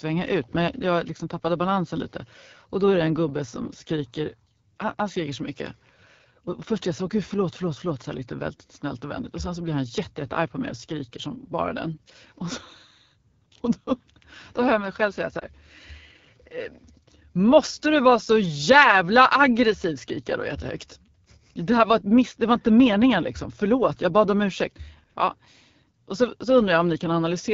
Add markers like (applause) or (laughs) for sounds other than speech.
svänga ut, men jag liksom tappade balansen lite. Och då är det en gubbe som skriker, han, han skriker så mycket. Och först jag sa gud förlåt, förlåt, förlåt, så lite väldigt snällt och vänligt. Och sen så blir han jätte, jätte arg på mig och skriker som bara den. Och, så, (laughs) och då, då hör jag mig själv säga så här. Eh, måste du vara så jävla aggressiv? skriker jag då jättehögt. Det här var ett miss, det var inte meningen liksom. Förlåt, jag bad om ursäkt. Ja. Och så, så undrar jag om ni kan analysera